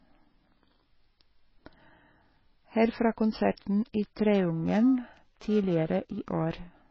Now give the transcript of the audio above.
Her fra konserten i Treungen tidligere i år.